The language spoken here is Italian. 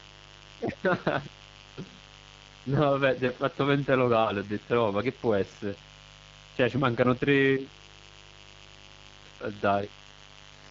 No, vabbè, ti hai fatto mente locale, ho detto no, ma che può essere? Cioè, ci mancano tre. eh, Dai,